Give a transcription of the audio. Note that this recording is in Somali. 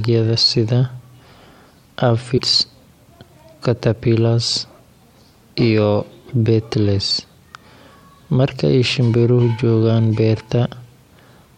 dalagyada sida aphids, caterpillars, iyo beetles. Marka ay shinbiruhu joogaan beerta,